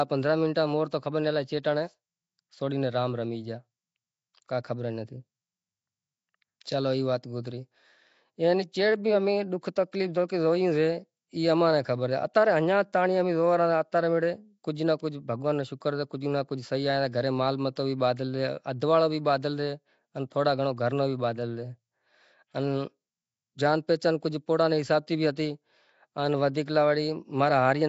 توہاں کھے خبر آھے چار چار جنڑا کھنڑنڑ منع آھے، تو امیں کیدہو سائیں ایوی وات تو سے ئی نئیں، تو ہوے دھکا تو کادہا پر ہوے شوں کراں پسے ایم کرے بیلی نیہریا گھرے پوہتیا تو ہیکے بیزے سیں صلاح کرے رہیا کہ بیلی ہوارے ہلنڑو شے بنیئے کہ میں کہیو دھکا نتھی کھایا نتھی زائوں آپیں